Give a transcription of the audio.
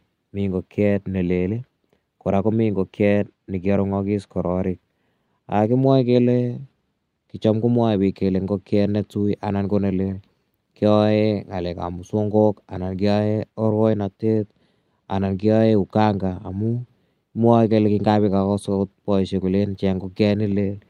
mi ngokiet ne lel i, kora komi ngokiet ne ki arung'akis kororik. Kimwae kele, cham komwae pik kole ngokiet ne tui anan ko ne lel kea ng'alek ap musongok anan keae orkoinatet anan keae uganga amu ngap ikas agot poishek kolen cheng' ngokiet